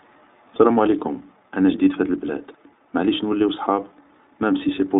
سلام عليكم, انا جديد في هاد بلاد, ماعليش نوليو صحاب, مام سي سي